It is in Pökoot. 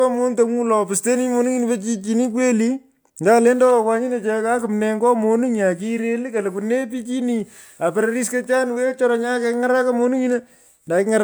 mentang’u lo. pustenonyi monungino po chichai kweli. nyaa lentoi kwaa nyino chichai kuo kumnee. ngo monany nyaa kirelu katukwu nee oichini aa pororis la chan wecharu nyaa keny’araka moning’ino. Ondan kaking’arak